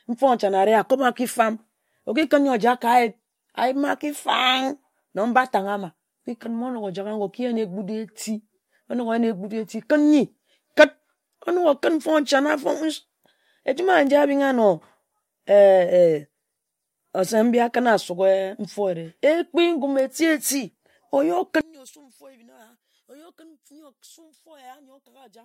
nfo nehan-ne aree, akop aki-fam. Oki kǝn nyi ojak ka ayip, ayip-ma aki fang nong bat ang a-ma. Onok ojak a-goe, eki-yen egbo-du-eti. Kǝn nyi kǝt, onok o-kǝt nyi, nfo nchan-ne. Ejum a-ji nji a-binghe eee osep mbi akǝnna asuk mfo ere. Ekpi ngum eti-ti oyi okon nyi osu mfo ehbin eya, osu mfo ehye nyi okagha ojak